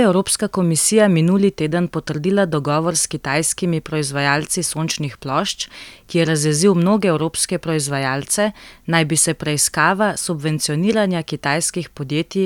evropska komisija minuli teden potrdila dogovor s kitajskimi proizvajalci sončnih plošč, ki je razjezil mnoge evropske proizvajalce, naj bi se preiskava subvencioniranja kitajskih podjetij